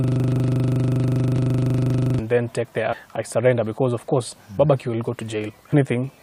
and then take their I surrender, because of course, mm. barbecue will go to jail. anything,